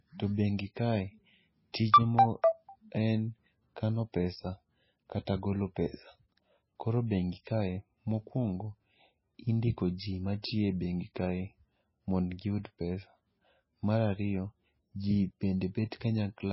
to bengi kae tije mo en kano pesa kata golo pesa. Koro bengi kae mokwongo, indiko ji matiyo e bengi kae mond giyud pesa. Marariyo, ji bende bet kanyakla,